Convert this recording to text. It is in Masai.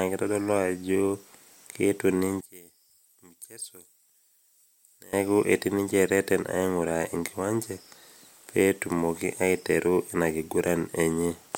kitodolu ajo keetuo ninche mcheso neeku etii ninche ereten aing'uraa enkiwanja petumoki aiteru ina kiguran enye.